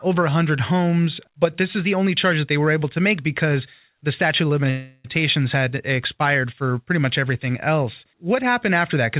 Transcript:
over 100 homes, but this is the only charge that they were able to make because the statute of limitations had expired for pretty much everything else. What happened after that? Because